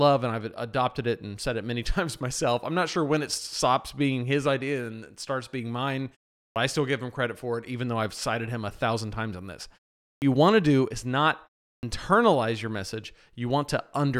love, and I've adopted it and said it many times myself. I'm not sure when it stops being his idea and it starts being mine, I still give him credit for it, even though I've cited him a thousand times on this. you want to do is not internalize your message, you want to